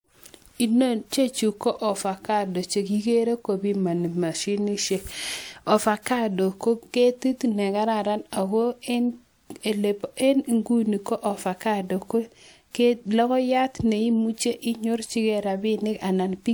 Chechu ko avocado chekikere kobimani mashinit avocado ko ketit nekararan ako en inguni ko avocado ko logoiyat neimuche inyorchigei rabinik anan ko bik